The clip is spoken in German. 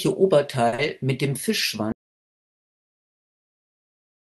Oberteil mit dem Fischschwanz